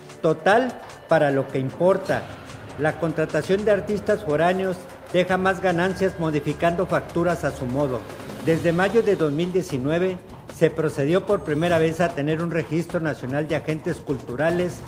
Total, para lo que importa, la contratación de artistas foráneos deja más ganancias modificando facturas a su modo. Desde mayo de 2019 se procedió por primera vez a tener un registro nacional de agentes culturales